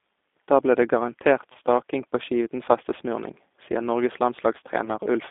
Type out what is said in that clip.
Da blir det garantert staking på ski uten festesmurning , sier Norges landslagstrener Ulf